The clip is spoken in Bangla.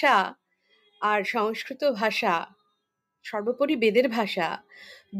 আর সংস্কৃত ভাষা সর্বোপরি বেদের ভাষা